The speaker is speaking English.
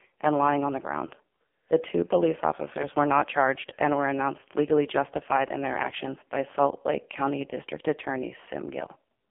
and lying on the ground. The two police officers were not charged and were announced legally justified in their actions by Salt Lake County District Attorney Sim Gill.